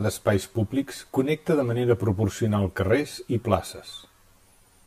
d'espais públics, connecta de manera proporcional carrers i places.